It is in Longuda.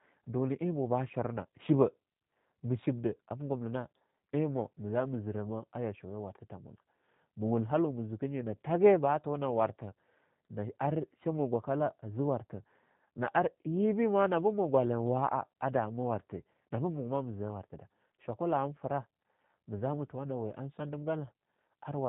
dune ein bu ba shurna shiba, me shibda am gumnina eing mu zamu zirama a yashuya warta tamu nah. Ma wun halun me zuki nyina tage ba tuna wartade ar shamu gwakala aze wurtha, na ar yi be ma na ba ma gwali eing wa'a a dami wurte, nabu mu ma me zah warta da, shwakula am firah, me zamu tuwa na we an swandimgana ar